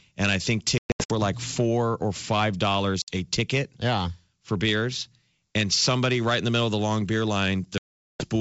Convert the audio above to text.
And I think tickets were like four or five dollars a ticket. Yeah. For beers, and somebody right in the middle of the long beer line, there spool